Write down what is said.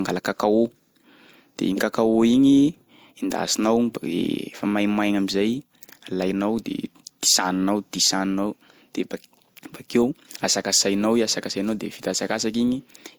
mangala cacao de igny cacao igny endasinao bak- fa maimaigna am'zay alainao de disaninao disaninao de bak- bakeo asakasainao i asakasainao de vita asakasaka igny,